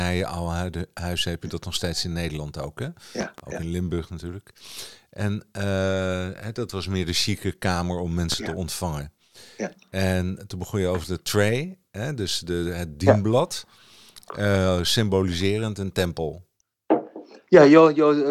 oude huizen heb je dat nog steeds in Nederland ook. Hè? ook in Limburg natuurlijk. En dat was meer de chique kamer om mensen te ontvangen. En toen begon je over de tray, hè, dus de, het dienblad. symboliserend een tempel. Ja, jouw,